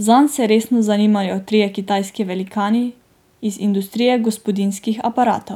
Zanj se resno zanimajo trije kitajski velikani iz industrije gospodinjskih aparatov.